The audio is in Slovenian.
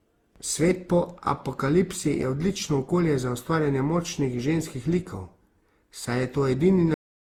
Svet po apokalipsi je odlično okolje za ustvarjanje močnih ženskih likov, saj je to edini